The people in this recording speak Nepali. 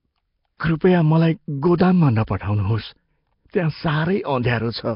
कृपया मलाई गोदाममा नपठाउनुहोस्। त्यहाँ साह्रै अँध्यारो छ।